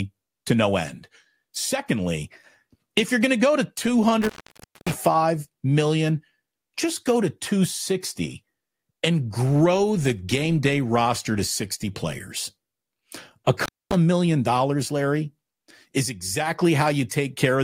to no end. Secondly, if you're going to go to 255 million, just go to 260 and grow the game day roster to 60 players. A couple of million dollars, Larry, is exactly how you take care of